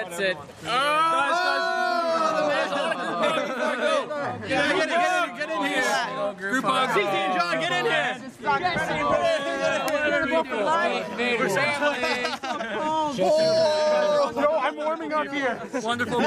gets it? Oh, guys, guys. Get in, here! get in here. Group hug. CC and John, get in here. We're family warming up here. Wonderful,